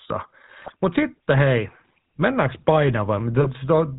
Mutta sitten hei, mennäänkö painavaan?